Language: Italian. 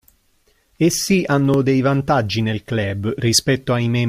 Essi hanno dei vantaggi nel club, rispetto ai